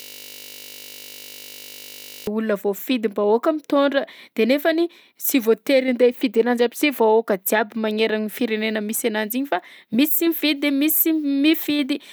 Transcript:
olona voafidim-bahoaka mitondra de nefany sy voatery andeha hifidy ananjy aby si vahoaka jiaby magneran'ny firenena misy ananjy iny fa misy tsy mifidy de misy mifidy,